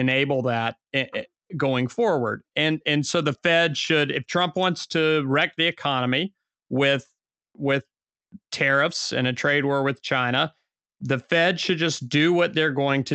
enable that eh, eh, going forward. And and so the Fed should, if Trump wants to wreck the economy with with tariffs and a trade war with China, the Fed should just do what they're going to